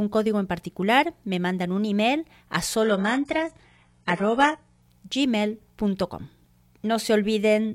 código en particular, me mandan un email a solomantras.gmail.com. No se olviden